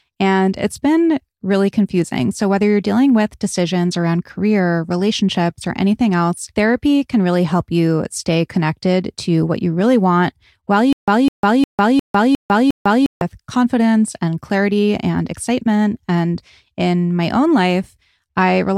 and it's been really confusing. So, whether you're dealing with decisions around career, relationships, or anything else, therapy can really help you stay connected to what you really want while you with confidence and clarity and excitement. And in my own life, I rely